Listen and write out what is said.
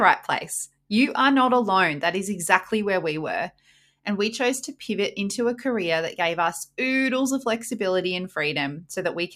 right place. You are not alone. That is exactly where we were and we chose to pivot into a career that gave us oodles of flexibility and freedom so that we